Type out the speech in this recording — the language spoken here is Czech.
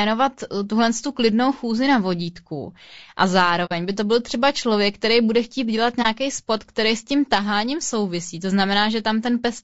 trénovat eh, tuhle tu klidnou chůzi na vodítku a zároveň by to byl třeba člověk, který bude chtít dělat nějaký spot, který s tím taháním souvisí. To znamená, že tam ten pes